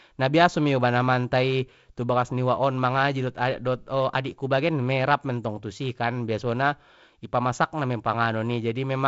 na biaso mei ioban amanta i tu bagas ni uwak on mangaji dot adikku bagen mei rap mentong tusi kan biasona i pamasakna mei panganon i jadi memang